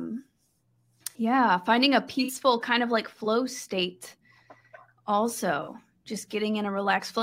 um, yeah, finding a peaceful kind of like flow state. Also, just getting in a relaxed flow